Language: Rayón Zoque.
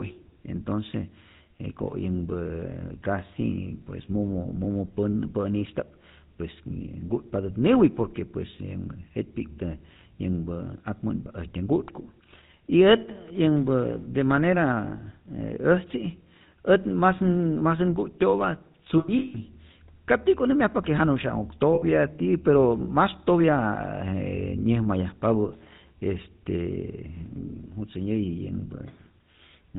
entonce jiko' yänhpä casi pues mumu mumu pän pä'nista'p pues nku'tpatät niwi. por que pues yanhä jety'pi'ktä yänhpä akmä'npa äjtyä nku'tku, y ät yänhpä de manera äjtzi', ät mas masät nku't'tyo'pa tzunyiwi, ka tiko' nyämyajpa que janu'syanhuk topya tiyä, pero mas topya je nyäjmayajpapä est jutzä nyäyi yänhpä